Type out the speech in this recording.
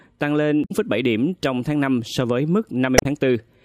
tăng lên 54,7 điểm trong tháng 5 so với mức 51,7 tháng 4.